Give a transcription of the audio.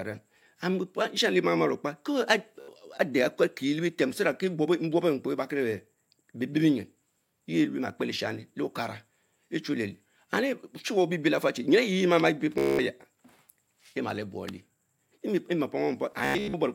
buom eque keh adeh akuelkin lebutem kie ki buobob mbuobo ah kpo ebarki bebeh benyin, yeh ecue ma kpe leshami okara echulere and ochumwe nyin eyie mamaa ebom aya; emale ebuong lee ena pom pom pom and lee hee are borbor